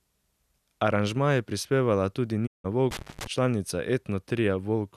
Aranžma je prispevala tudi Volk, članica etno tria Volk